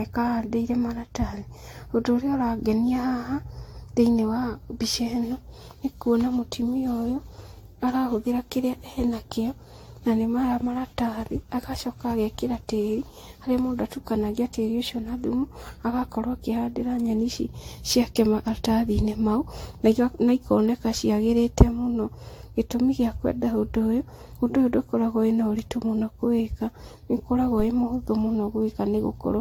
ahandĩire maratathi, ũndũ ũrĩa ũrangenia haha thĩinĩ wa mbica ĩno, nĩ kuona mũtumia ũyũ arahũthĩra kĩrĩa enakĩo, nanĩ maya maratathi, agacoka agekĩra tĩri, harĩa mũndũ atukanagia tĩri ũcio na thumu, agakorwo akĩhandĩra nyeni ici ciake maratathi-inĩ mau, na ikoneka ciagĩrĩte mũno. Gĩtũmi gĩa kwenda ũndũ ũyũ, ũndũ ũyũ ndũkoragwo wĩna ũritũ mũno kũwĩka, nĩũkoragwo wĩ mũhũthũ mũno gwĩka nĩ gũkorwo